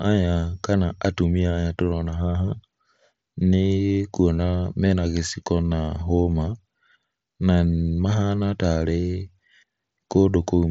aya kana atũmĩa aya tũrona haha nĩ kũona mena gĩciko na hũma na mahana ta rĩ kũndũ kũu